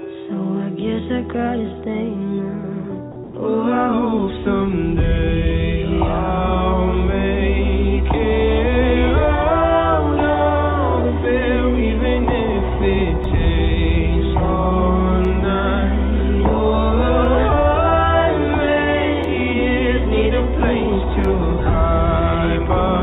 So I guess I gotta stay now Oh, I hope someday I'll make it out of there Even if it takes